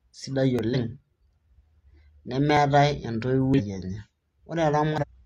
sidai oleng. nemeetae entoiwoi enye. ore eramatata